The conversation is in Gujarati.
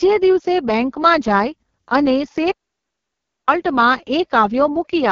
દિવસે બૅન્કમાં જાય, અને સેફ વૉલ્ટમાં એ કાવ્યો મૂકી